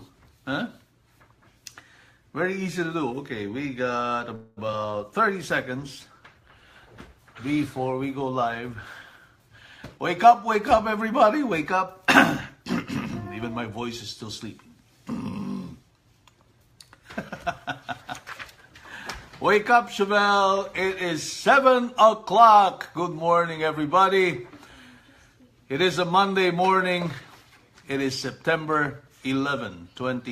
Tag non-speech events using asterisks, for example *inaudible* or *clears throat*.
Huh? Very easy to do. Okay, we got about 30 seconds before we go live. Wake up, wake up, everybody, wake up. *clears throat* Even my voice is still sleeping. *clears throat* wake up, Chevelle. It is 7 o'clock. Good morning, everybody. It is a Monday morning. It is September 11,